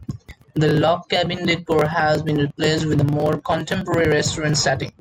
The log cabin decor has been replaced with a more contemporary restaurant setting.